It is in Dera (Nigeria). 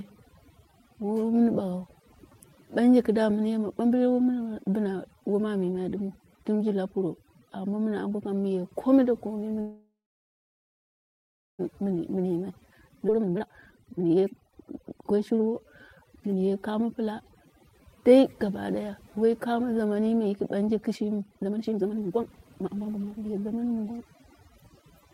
woi mɨn bagahu, ɓanje kɨda mɨ yemu ɓamren woi mɨn bɨna wom am yimai ɗimɨu, dɨmji laputo amma mɨn ambo mɨye kome dokomei mɨn mɨn mɨn toro mɨn mɨra mɨnye ye koi shurwo, mɨnye kumo pɨla, dsai gaba ɗaya, woi kam jamanii me yiki kɨshimiu bɨla, mɨn shen jaman mɨ gwang ma ambo ambo manu mɨye jaman mɨ gwang